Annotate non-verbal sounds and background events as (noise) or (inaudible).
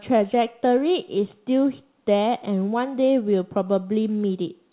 trajectory is still (unintelligible) there and one day we'll probably meet it